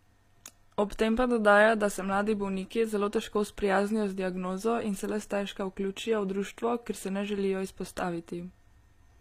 Ob tem pa dodaja, da se mladi bolniki zelo težko sprijaznijo z diagnozo in se le stežka vključijo v društvo, ker se ne želijo izpostaviti.